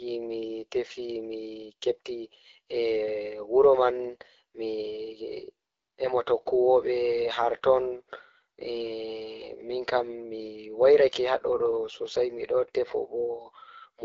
mi tepti mi emi e wuro man mi hebi mi tokki eh harton minkam mi wairake hado don sosai midon tefo bo